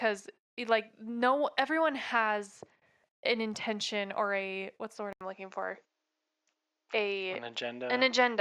because mm-hmm. like no everyone has an intention or a what's the word i'm looking for a an agenda an agenda